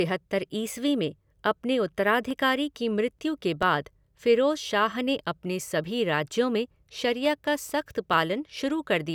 छिहत्तर ईस्वी में अपने उत्तराधिकारी की मृत्यु के बाद फ़िरोज़ शाह ने अपने सभी राज्यों में शरिया का सख़्त पालन शुरू कर